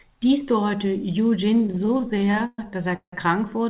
Dies bereute Yu Jin so sehr, dass er krank